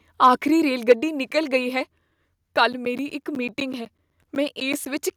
ਆਖਰੀ ਰੇਲਗੱਡੀ ਨਿੱਕਲ ਗਈ ਹੈ? ਕੱਲ੍ਹ ਮੇਰੀ ਇੱਕ ਮੀਟਿੰਗ ਹੈ, ਮੈਂ ਇਸ ਵਿੱਚ